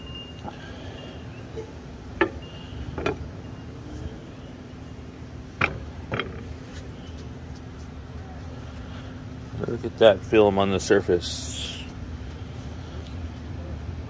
Look at that film on the surface.